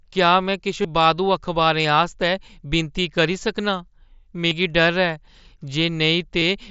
क्या में किश बाद्धू अखबारें आस्तै विनती करी सकनां? मिगी डर ऐ जे नेईं ते